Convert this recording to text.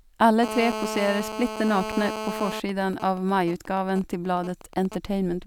Alle tre poserer splitter nakne på forsiden av maiutgaven til bladet Entertainment